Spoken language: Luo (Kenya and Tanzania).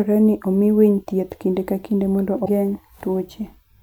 ni omi winy thieth kinde ka kinde mondo gigeng' tuoche.